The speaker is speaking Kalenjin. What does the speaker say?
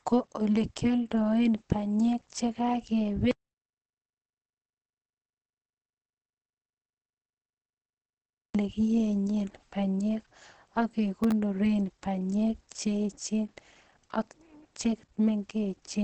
ko olekyolndoen banyek chekakebel elekieny banyek ak kekonoren banyek cheechen ak chemengechen.